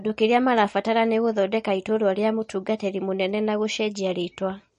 Tondũ kĩrĩa marabatara nĩ gũthondeka iturwa rĩa mũtungatĩri mũnene na gũcenjia rĩtwa.